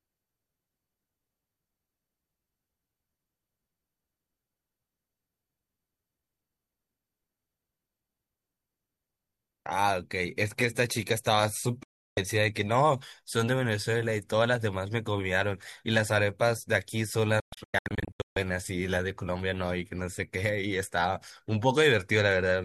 Ah, ok. Es que esta chica estaba súper convencida de que no, son de Venezuela y todas las demás me copiaron. Y las arepas de aquí son las realmente buenas y las de Colombia no, y que no sé qué. Y estaba un poco divertido, la verdad,